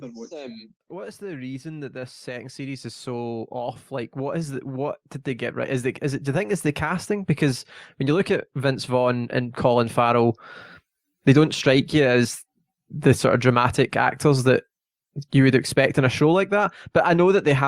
What's, um, what's the reason that this second series is so off? Like, what is the, what did they get right? Is the is it? Do you think it's the casting? Because when you look at Vince Vaughn and Colin Farrell, they don't strike you as the sort of dramatic actors that you would expect in a show like that. But I know that they have